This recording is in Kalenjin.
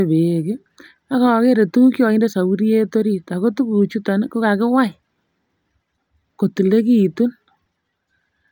beek ak okere tuguk chekokinde soburiet orit ako tuguk chuton kokakiwai kotilikekitun,